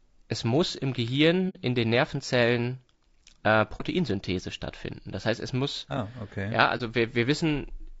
es muss im Gehirn, in den Nervenzellen äh, Proteinsynthese stattfinden. Das heißt, es muss, ah, okay. ja, also wir, wir wissen